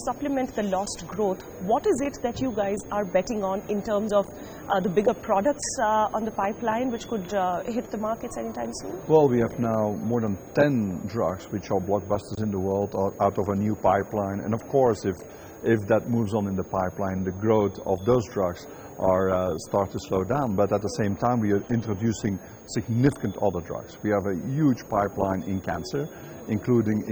supplement the lost growth, what is it that you guys are betting on in terms of uh, the bigger products uh, on the pipeline which could uh, hit the markets anytime soon? Well, we have now more than 10 drugs which are blockbusters in the world uh, out of a new pipeline. And of course, if, if that moves on in the pipeline, the growth of those drugs are uh, start to slow down. But at the same time, we are introducing significant other drugs. We have a huge pipeline in cancer including